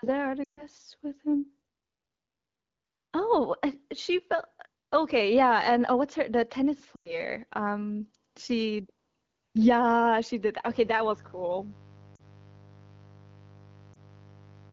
there other guests with him? Oh, uh, she felt okay, yeah. And oh, what's her the tennis player? Um, she yeah, she did that. Okay, that was cool.